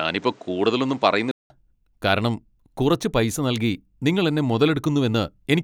ഞനിപ്പോ കൂടുതലൊന്നും പറയുന്നില്ല കാരണം കുറച്ച് പൈസ നൽകി നിങ്ങൾ എന്നെ മുതലെടുക്കുന്നുവെന്ന്